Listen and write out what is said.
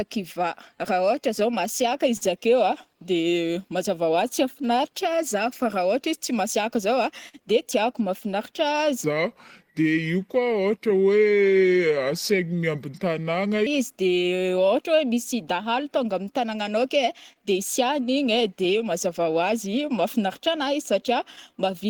kivà ra ôhatra zao masiaka izy akeo a de mazava oazy tsy hafinaritra za fa ra ôhatra izy tsy masiaka zao a de tiako mafinaritra za de io koa ôhatra oe asaigny miamby tagnana izy de ôhatra oe misy dahalo tonga amin tagnananao ake ai de hisiahany iny ai de mazava oazy mafinaritra ana izy satriaa mahavita ilay ra